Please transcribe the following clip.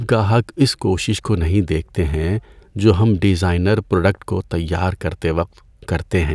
گاہک اس کوشش کو نہیں دیکھتے ہیں جو ہم ڈیزائنرز پروڈکٹ کو تیار کرتے وقت کرتے ہیں۔